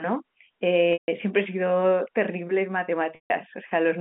¿no? Eh, siempre he sido terrible en matemáticas, o sea, los